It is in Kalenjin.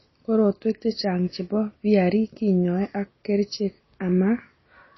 Korotwek chechang' chebo VRE kinyoee ak kerchek ama